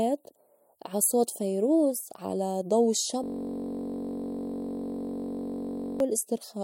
عا صوت فيروز على ضو الشّمعة والأسترخاء